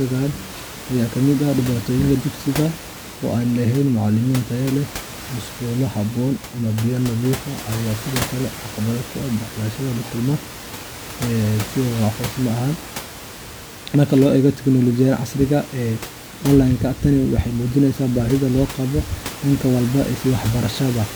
tagaan ayaa ka mid ah dhibaatooyinka. Dugsiyada oo aan lahayn macallimiin tayo leh, musqulo habboon, ama biyo nadiif ah ayaa sidoo kale caqabad weyn ku ah barashada. Intaas waxaa sii dheer, barayaashu waxay la kulmaan caqabado dhinaca maaraynta ardayda iyo qalab la’aan farsamo, gaar ahaan marka la isticmaalayo tiknoolajiyada casriga ah ee waxbarashada online-ka. Tani waxay muujinaysaa baahida loo qabo horumarin dhan walba ah si waxbarashada.